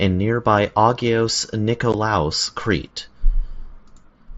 in nearby Agios Nikolaos, Crete.